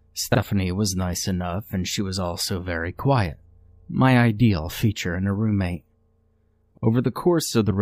Stephanie was nice enough, and she was also very quiet. My ideal feature in a roommate. Over the course of the